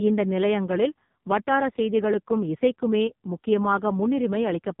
இந்த நிலையங்களில் வட்டாரச் செய்திகளுக்கும் இசைக்குமே முக்கியமாக முன்னுரிமை